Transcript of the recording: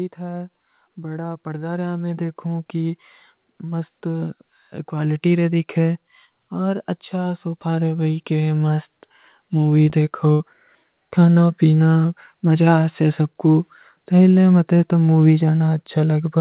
ଥା ବଡ ପରଦା ରହା ମେଂ ଦେଖୋଂ କି ମସ୍ତ କ୍ଵାଲିଟୀ। ରହେ ଦେଖେ ଔର ଅଚ୍ଛା ସୋପା ରହେ ଭୀ କି ମସ୍ତ ମୂଵୀ ଦେଖୋ ଖାନା ପୀନା ମଜ ସେ ସବକୂ ତହୀଲେ ମତେ ତୋ ମୂଵୀ ଜାନା ଅଚ୍ଛା ଲଗବା